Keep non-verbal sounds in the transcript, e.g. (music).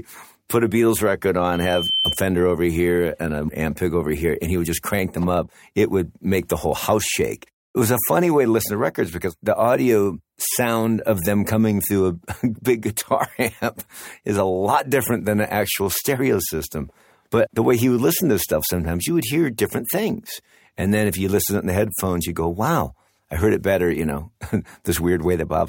put a Beatles record on, have a Fender over here and an Ampeg over here, and he would just crank them up. It would make the whole house shake it was a funny way to listen to records because the audio sound of them coming through a (laughs) big guitar (laughs) amp is a lot different than an actual stereo system. But the way he would listen to stuff sometimes, you would hear different things. And then if you listen in the headphones, you go, wow, I heard it better, you know, (laughs) this weird way that Bob's